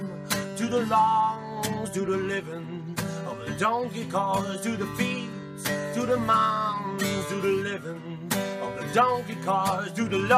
to the lungs, to the living of the donkey cars, to the feet, to the moms, to the living of the donkey cars, to the